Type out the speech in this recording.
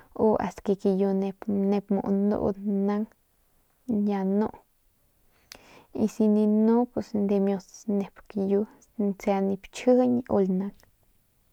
u asta que kijiu nap muu nuun u lanag u ya nuu y si nip lanu damiut muu lanang sea nip xijiñg u lanang.